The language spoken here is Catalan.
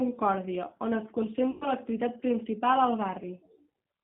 Concòrdia, on es concentra l'activitat principal al barri.